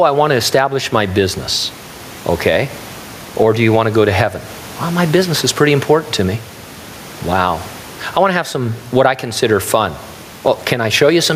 I want to establish my business. Okay. Or do you want to go to heaven? Well, my business is pretty important to me. Wow. I want to have some what I consider fun. Well, can I show you some